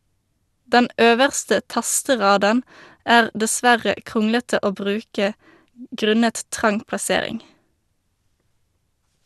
Den øverste tasteraden er dessverre kronglete å bruke grunnet trang plassering.